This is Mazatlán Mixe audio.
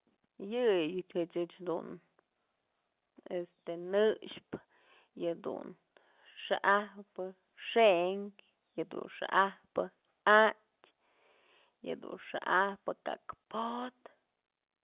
Yëyëch ëch dun jëxpë yëdun xa'ajpë xënkyë, yëdun xa'ajpë atyë, yëdun xa'ajpë ka'ak podë,